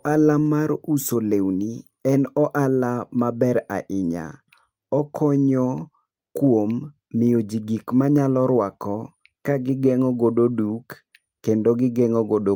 Oala mar uso lewni en oala maber ahinya, okonyo kuom miyo ji gik manyalo ruako ka gigeng'o godo duk, kendo gigeng'o godo